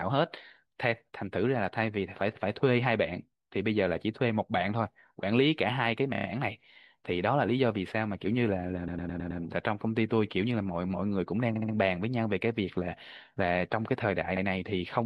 tạo hết thay thành thử ra là thay vì phải phải thuê hai bạn thì bây giờ là chỉ thuê một bạn thôi quản lý cả hai cái mảng này thì đó là lý do vì sao mà kiểu như là, là, là trong công ty tôi kiểu như là mọi mọi người cũng đang bàn với nhau về cái việc là là trong cái thời đại này thì không